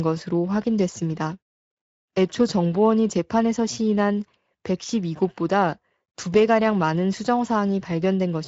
것으로 확인됐습니다. 애초 정보원이 재판에서 시인한 112곳보다 2배가량 많은 수정사항이 발견된